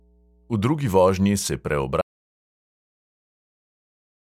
V drugi vožnji se preobrata